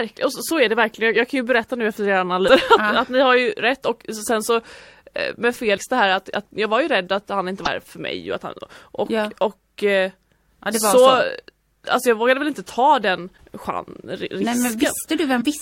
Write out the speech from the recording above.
verkligen, och så, är det verkligen. Jag, kan ju berätta nu efter era analyser att, ah. att ni har ju rätt och sen så eh, med Felix det här att, att, jag var ju rädd att han inte där för mig och att han och, ja. och, och eh, ja, så, så, alltså jag vågade väl inte ta den Risken. Nej men visste du, vem, visste